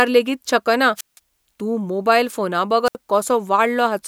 लेगीत शकना, तूं मोबायल फोना बगर कसो वाडलो हाचो.